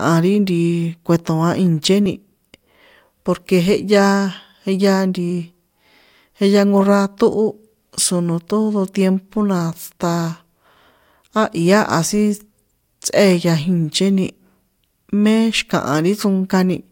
ri tiii, kue̱ṭo̱an ìnchéni, porque jehya, jeya ntiii, jeya nkorató ó sono todo tiempo na, sta áhi áha sin tsꞌéya ìnchéni, mé xi̱kaha ri chrónkani.